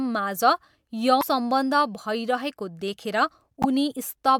साममाझ यौन सम्बन्ध भइरहेको देखेर उनी स्तब्ध